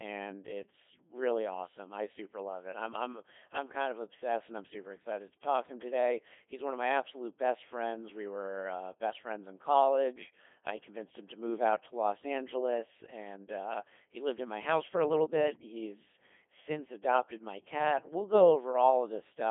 and it's really awesome. I super love it. I'm I'm I'm kind of obsessed, and I'm super excited to talk to him today. He's one of my absolute best friends. We were uh, best friends in college. I convinced him to move out to Los Angeles, and uh, he lived in my house for a little bit. He's since adopted my cat. We'll go over all of this stuff